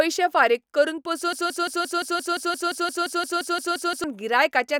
पयशे फारीक करून पासून गिरायकांचें